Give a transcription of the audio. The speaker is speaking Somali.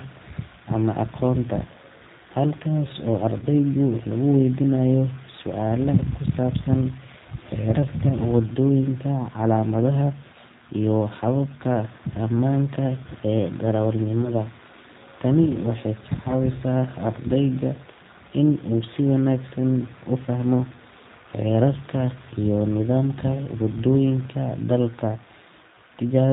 ah ama aqonta xalkas ayu ardaygu lugu weydinayo suala kusabsab hererka wadoyinka calamadaha iyo hababka amanka ee darawalnimada taani wahay kacawisa ardayga in uu si wanagsan ufahmo hererka iyo nidhamka wadoyinka ee dalka tijaabada